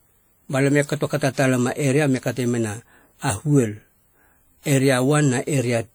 balam e kato kata talem a aria me kate men a huol, eria one na eria